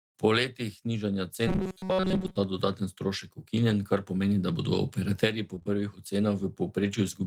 Po letih nižanja cen gostovanja bo ta dodaten strošek ukinjen, kar pomeni, da bodo operaterji po prvih ocenah v povprečju